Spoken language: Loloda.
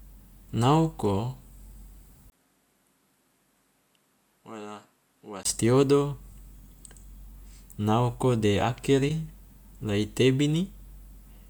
naoko wa wa si tiodo naoko de akere la i tebini,